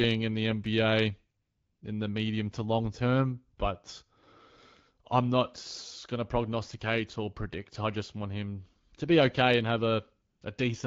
in the NBA in the medium to long term. But I'm not going to prognosticate or predict. I just want him to be okay and have a, a decent